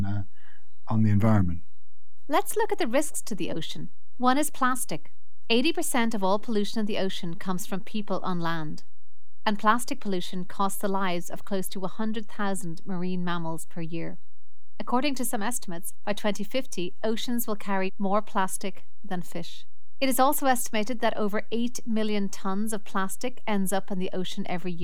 uh, on the environment. Let's look at the risks to the ocean. One is plastic. 80% of all pollution in the ocean comes from people on land, and plastic pollution costs the lives of close to 100,000 marine mammals per year. According to some estimates, by 2050, oceans will carry more plastic than fish. It is also estimated that over 8 million tons of plastic ends up in the ocean every